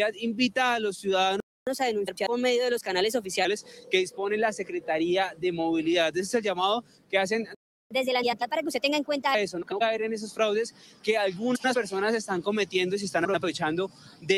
invita a los ciudadanos a denunciar por medio de los canales oficiales que dispone la Secretaría de Movilidad. Ese es el llamado que hacen desde la entidad para que usted tenga en cuenta eso, no caer en esos fraudes que algunas personas están cometiendo y se están aprovechando de